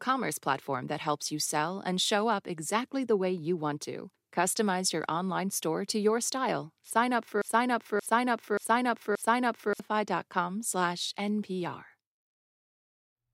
commerce platform that helps you sell and show up exactly the way you want to. Customize your online store to your style. Sign up for shopify.com/npr.